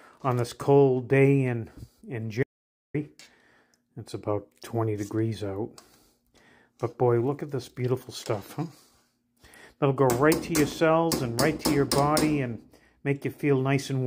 on this cold day in, in January. It's about 20 degrees out. But boy, look at this beautiful stuff, huh? That'll go right to your cells and right to your body and make you feel nice and